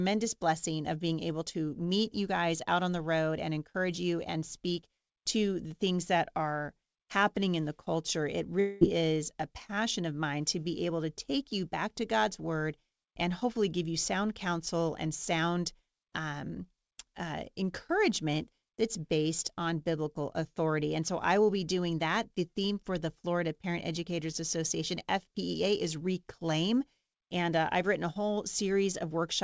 tremendous blessing of being able to meet you guys out on the road and encourage you and speak to the things that are happening in the culture. It really is a passion of mine to be able to take you back to God's word and hopefully give you sound counsel and sound um, uh, encouragement that's based on biblical authority. And so I will be doing that. The theme for the Florida Parent Educators Association, FPEA, is reclaim. And uh, I've written a whole series of workshops